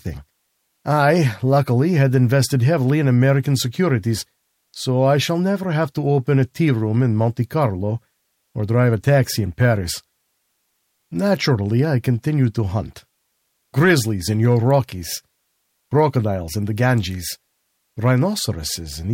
I, luckily, had invested heavily in American securities so I shall never have to open a tea room in Monte Carlo or drive a taxi in Paris. Naturally, I continue to hunt. Grizzlies in your Rockies, crocodiles in the Ganges, rhinoceroses in